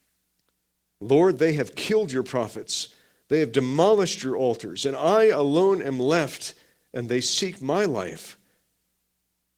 Lord, they have killed your prophets, they have demolished your altars, and I alone am left, and they seek my life.